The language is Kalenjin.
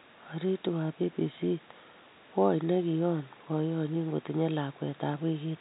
Waridi wa BBC: kwony ne kion boiyonyi kotinye lakwetab wikit